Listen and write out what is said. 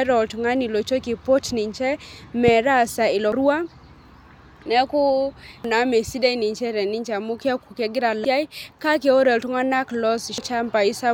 oltung'ani loitoki aipot ninche metaasa ilo kibarua neeku naa mesidai ninye te ninche amuu keeku kegira alau siai kake ore iltung'ana loosisho shamba i